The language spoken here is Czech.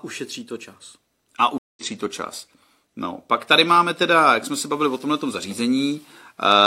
ušetří to čas. A ušetří to čas. No, pak tady máme teda, jak jsme se bavili o tomhle zařízení, e,